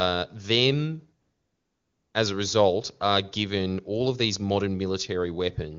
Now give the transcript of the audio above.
uh, them, as a result, are given all of these modern military weapons.